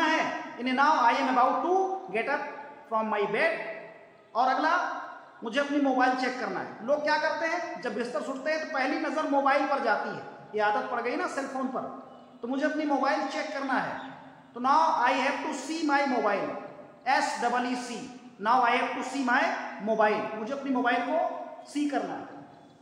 है इन now I am about to get up from my bed और अगला मुझे अपनी मोबाइल चेक करना है लोग क्या करते हैं जब बिस्तर सुटते हैं तो पहली नज़र मोबाइल पर जाती है ये आदत पड़ गई ना सेलफोन पर तो मुझे अपनी मोबाइल चेक करना है तो now I have to see my mobile S double E see now I have to see my mobile मुझे अपनी मोबाइल को सी करना है